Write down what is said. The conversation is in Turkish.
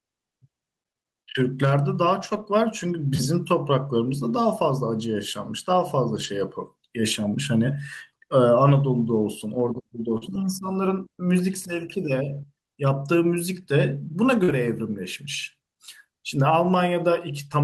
Türklerde daha çok var çünkü bizim topraklarımızda daha fazla acı yaşanmış, daha fazla şey yap yaşanmış. Hani e, Anadolu'da olsun, orada burada olsun insanların müzik zevki de yaptığı müzik de buna göre evrimleşmiş. Şimdi Almanya'da iki tam